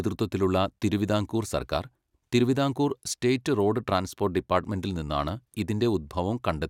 നേതൃത്വത്തിലുള്ള തിരുവിതാംകൂർ സർക്കാർ, Thiruvithamkoor state road transport ഡിപ്പാർട്ട്മെന്റിൽ നിന്നാണ് ഇതിൻ്റെ ഉത്ഭവം